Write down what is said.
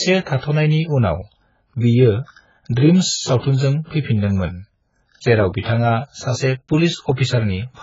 थाथ'नायनि उनाव, बियो 'ड्रीम्स' सावथुनजों फैफिनदोंमोन, जेराव बिथाङा सासे पुलिस अफिसारनि